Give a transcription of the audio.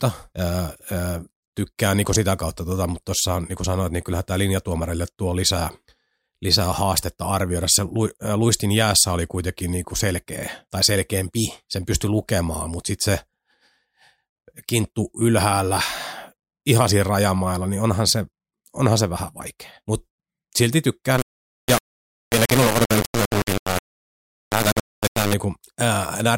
Ää, ää, tykkään niinku sitä kautta, tota, mutta tuossa niin kuin sanoit, niin kyllähän tämä linjatuomarille tuo lisää, lisää haastetta arvioida. Se lu, ää, luistin jäässä oli kuitenkin niinku selkeä tai selkeämpi, sen pystyi lukemaan, mutta sitten se kinttu ylhäällä ihan siinä rajamailla, niin onhan se onhan se vähän vaikea. Mutta silti tykkään ja mielenkiinnolla odotan just tuota tulkintaa, että lähdetäänkö vetämään niinku